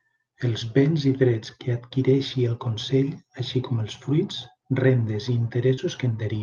Els béns i drets que adquireixi el Consell, així com els fruits, rendes i interessos que en